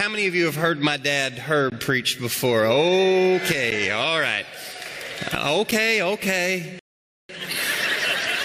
many of you have heard my dad, Herb, preach before? Okay, all right okay, okay.